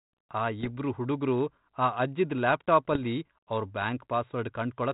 ಆ ಇಬ್ರು ಹುಡುಗ್ರು ಆ ಅಜ್ಜಿದ್ ಲ್ಯಾಪ್ಟಾಪಲ್ಲಿ ಅವ್ರ್ ಬ್ಯಾಂಕ್ ಪಾಸ್ವರ್ಡ್ ಕಂಡ್ಕೊಳಕ್